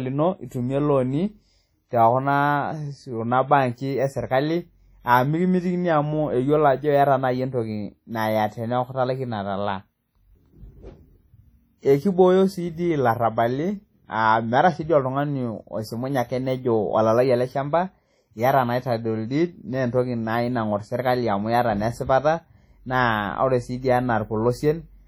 ino itumie ilooni tekuna benkii esirkali, naa mikimitikini amu eyiolo naji entoki naya teneaku italaikine atalaa. Ekibooyo sii dii ilarabali ah meeta sii dii oltung'ani oisimunye ake nejo olalai ele shamba, keeta naa title deed naingor sirkali amu iata naa esipata naa kore sii dii enaa irpolosien